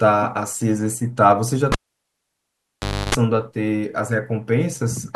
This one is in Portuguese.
a se exercitar. Você já está começando a ter as recompensas,